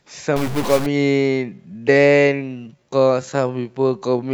some people call me Dan call some people call